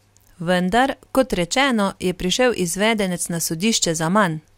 Vendar, kot rečeno, je prišel izvedenec na sodišče zaman.